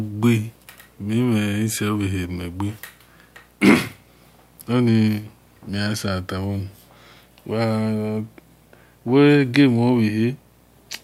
meseovahinimega onimisehavo weaegame oveha